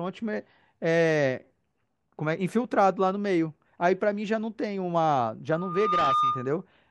frontman é, como é infiltrado lá no meio. Aí pra mim já não tem uma, já não vê graça, entendeu?